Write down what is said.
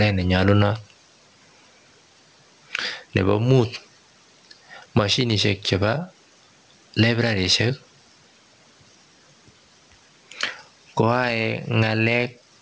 oret nenyolunot nepo Mut moshinishek chebo librarishek koyoe ngalek